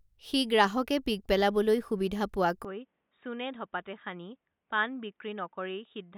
সি গ্ৰাহকে পিক পেলাবলৈ সুবিধা পোৱাকৈ চূণে ধঁপাতে সানি পাণ বিক্ৰী নকৰেই